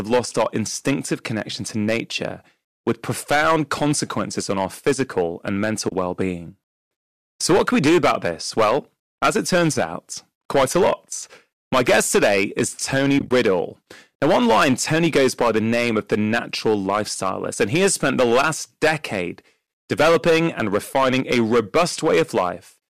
have lost our instinctive connection to nature, with profound consequences on our physical and mental well being. So, what can we do about this? Well, as it turns out, quite a lot. My guest today is Tony Riddle. Now, online, Tony goes by the name of the natural lifestylist, and he has spent the last decade developing and refining a robust way of life